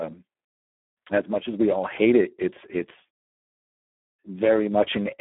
um as much as we all hate it, it's it's very much an